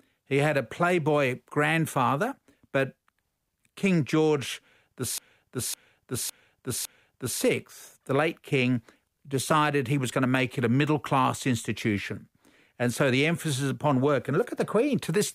he had a playboy grandfather, but King George VI, the late king, decided he was going to make it a middle class institution. And so the emphasis upon work. And look at the Queen to this